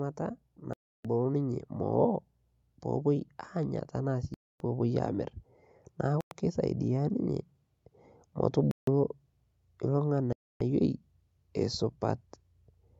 ngamata nabulu ninyee mowoo poopuoi anya tanaa sii poopuoi amir naaku kisaidia ninyee motubuluu iloo nghanayoi eisupat